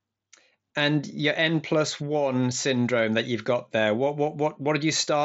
and your n plus one syndrome that you've got there. What what what what did you start